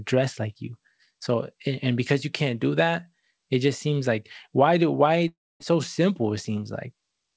to dress like you. So and because you can't do that, it just seems like why do why so simple. It seems like,